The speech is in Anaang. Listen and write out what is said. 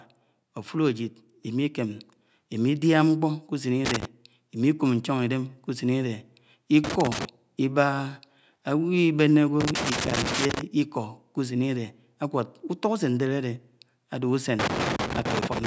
atulo̱ ajìd iḿikem ímidia nkpo̱ use̱n ide, ímik̀ud n̄cho̱n ídem kè usèn id́e, iḱo̱ i baha, ágwo ibène̱ ágwo̱ iḱa ítie íko ágwe̱d kè ùto̱ usen ade afon.